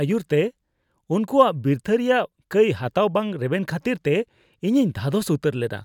ᱟᱹᱭᱩᱨᱛᱮ ᱩᱱᱠᱩᱣᱟᱜ ᱵᱤᱨᱛᱷᱟᱹ ᱨᱮᱭᱟᱜ ᱠᱟᱹᱭ ᱦᱟᱛᱟᱣ ᱵᱟᱝ ᱨᱮᱵᱮᱱ ᱠᱷᱟᱹᱛᱤᱨ ᱛᱮ ᱤᱧᱤᱧ ᱫᱷᱟᱫᱚᱥ ᱩᱛᱟᱹᱨ ᱞᱮᱱᱟ ᱾